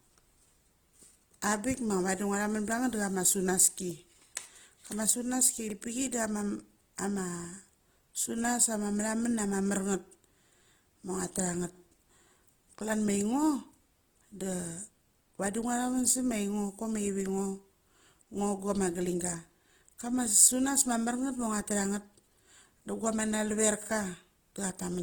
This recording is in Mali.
abik ma vade ngo thamen pachnget dacha ma sunaski. A ma sunaski pik chai a ma sunas a ma methamem amar nget ma ngia tehanet. Kilan maingo da vade ngethanen sema ingo, kok ma thiuingo. ngo gama glinga. Kama sunas mamar nget ma nget ma autha nget da guamanveka da cha thamen